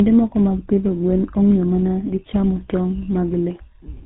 moko mag pidho gwen ong'iyo mana gi chamo tong' mag le.